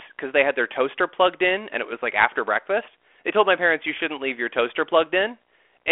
because they had their toaster plugged in and it was like after breakfast. They told my parents you shouldn't leave your toaster plugged in.